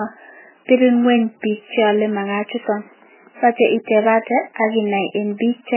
asimobir ngweny biik cheole makaa ichuton, yoche itebate ak inai en biik